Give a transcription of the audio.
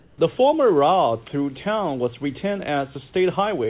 The former route through town was retained as a state highway,